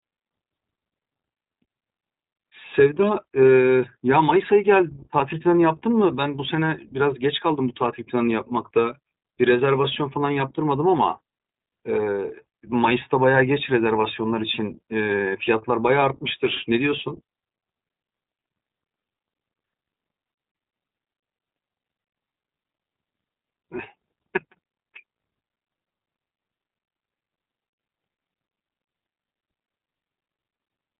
Sevda, e, ya Mayıs ayı geldi. Tatil planı yaptın mı? Ben bu sene biraz geç kaldım bu tatil planı yapmakta. Bir rezervasyon falan yaptırmadım ama e, Mayıs'ta bayağı geç rezervasyonlar için e, fiyatlar bayağı artmıştır. Ne diyorsun?